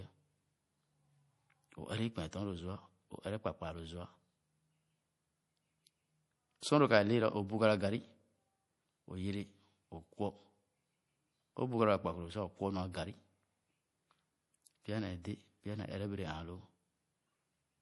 ē. O’ere ikpɛɛlōn lō gua, o’ ere kpakpaa lō zua. Sor lō ka é leera o’bugara garri, o’yere, o’kwo. O’bugara akpukuru sah o’kwo nua garri pya néé dé, pya néé ere berèh āān lōō.